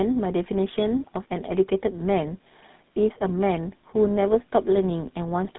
man my definition of an educated man is A man who never stops learning and wants to